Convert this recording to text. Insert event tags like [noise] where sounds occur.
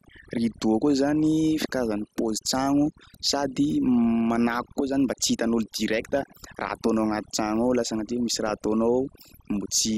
Rideau koa zany, f- karazany pôzin-tsagno sady [hesitation] manako koa zany mba tsy hitan'olo directa raha ataonao agnaty tragno ao laha sagnatria misy raha ataonao ao mbo tsy